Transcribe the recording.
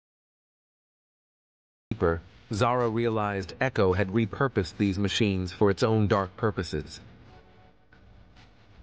deeper, Zara realized Echo had repurposed these machines for its own dark purposes.